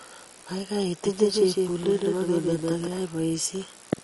Keikei itinye chepkulet nebo kemeto keyai boisiet